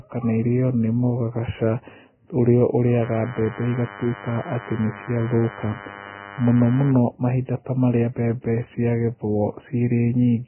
kana irĩo nĩ mũgagaca ũrĩa ũrĩaga mbembe igatuĩka atĩ nĩ ciathũka. Mũno mũno mahinda ta marĩa mbembe cirĩ nyingĩ